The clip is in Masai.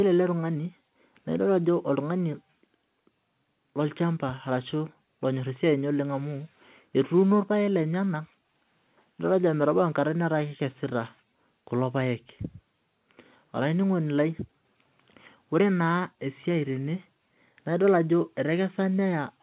ake naidol ajo oltungani lolchamba onyor olchamba lenye nidol ajo etubulutua irpaek ataa kekesita kulo paek olaininingoni lai ataduo ajo etekesa nelo